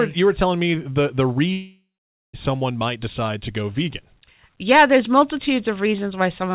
you were telling me the the reasons someone might decide to go vegan. Yeah, there's multitudes of reasons why someone